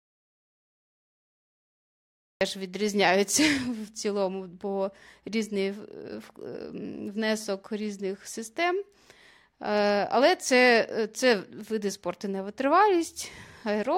теж відрізняються в цілому, бо різний ем, внесок різних систем. Е, але це, це види спорту на витривалість,